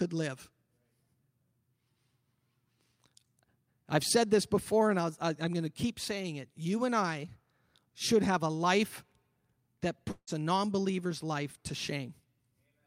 could live. I've said this before, and I'll, I, am going to keep saying it. You and I should have a life that puts a non believer's life to shame.